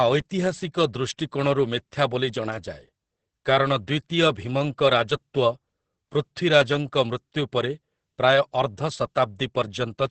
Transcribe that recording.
ଐତିହାସିକ ଦୃଷ୍ଟିକୋଣରୁ ମିଥ୍ୟା ବୋଲି ଜଣାଯାଏ, କାରଣ ଦ୍ୱିତୀୟ ଭୀମଙ୍କ ରାଜତ୍ୱ ପୃଥ୍ୱୀରାଜଙ୍କ ମୃତ୍ୟୁ ପରେ ପ୍ରାୟ ଅର୍ଦ୍ଧଶତାବ୍ଦୀ ପର୍ଯ୍ୟନ୍ତ